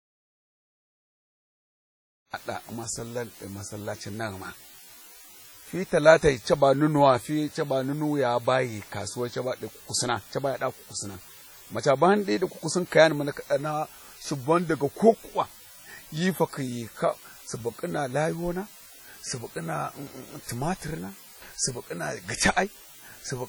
u'ma sallah ɗi massallacin naghuma fi talatai ca ba nunuwa fi caba nunu yaba ghi kasuwai caba ɗi kukusina caba ya ɗa kukusina, maca baghun di di kukusin kayana mu ndaka ɗa naha suban daga kokuwa, hyi fakhi ghi subu ƙhina layona, subu ƙhin timatirina, subu ƙhina gyica'ai, subu